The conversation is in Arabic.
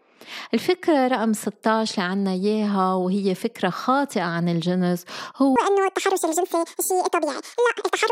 الفكرة رقم 16 اللي عنا إياها وهي فكرة خاطئة عن الجنس هو إنه التحرش الجنسي شيء طبيعي لا التحرش